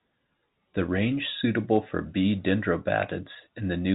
The range suitable for "B. dendrobatidis" in the New